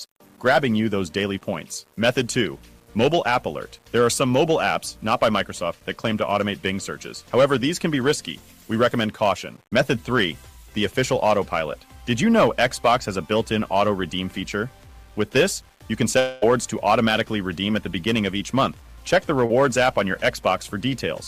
grabbing you those daily points. Method 2. Mobile App Alert. There are some mobile apps, not by Microsoft, that claim to automate Bing searches. However, these can be risky. We recommend caution. Method 3. The official autopilot. Did you know Xbox has a built-in auto-redeem feature? With this, you can set rewards to automatically redeem at the beginning of each month. Check the Rewards app on your Xbox for details.